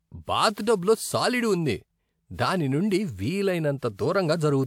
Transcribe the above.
bath టబ్లో సాలీడు ఉంది, దాని నుండి వీలైనంత దూరంగా